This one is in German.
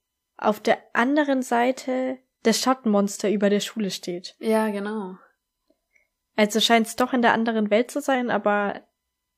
auf der anderen Seite das Schattenmonster über der Schule steht. Ja, genau. Also scheint es doch in der anderen Welt zu sein, aber